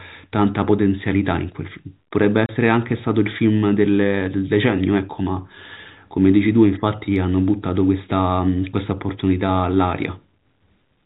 tanta potenzialità in quel film. Potrebbe essere anche stato il film del, del decennio, ecco, ma come dici tu, infatti hanno buttato questa, questa opportunità all'aria.